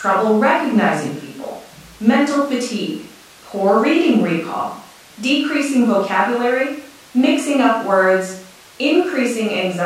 trouble recognizing people, mental fatigue, poor reading recall, decreasing vocabulary, mixing up words, increasing